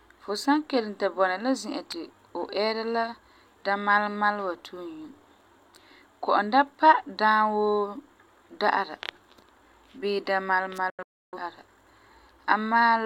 fu san ta kelum bɔna la zi'an ti fu ɛɛra la dãmalemali wa ti fu nyu, kɔ'ɔm da pa daam woo da'ara bii dãmalemali woo da'ara. Amaa,